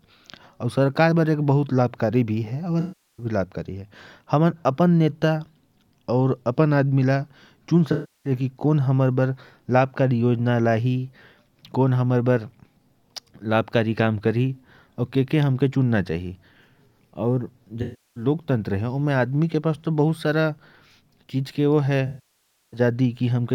बात ला रख सकत ही, अपन सरकार ला चुन सकत के